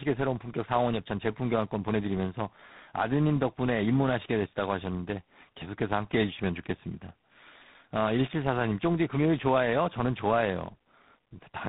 새로운 품격 상원 협찬 제품 교환권 보내드리면서 아드님 덕분에 입문하시게 됐다고 하셨는데, 계속해서 함께 해주시면 좋겠습니다. 어, 아, 일치사사님, 쫑디 금요일 좋아해요? 저는 좋아해요.